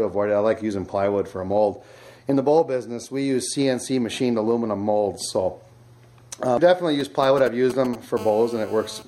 avoid it. I like using plywood for a mold. In the bowl business, we use CNC machined aluminum molds, so, uh, definitely use plywood. I've used them for bows and it works